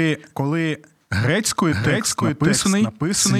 коли грецькою текст написаний